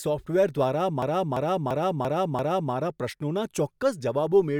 software દ્વારા મારા પ્રશ્નોના ચોક્કસ જવાબો